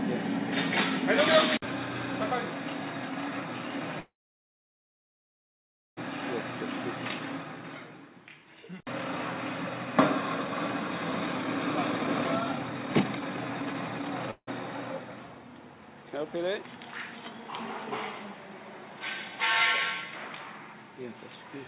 Hello, hello. Help it. Yeah, that's good.